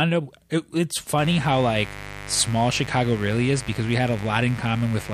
up. It, it's funny how like small Chicago really is because we had a lot in common with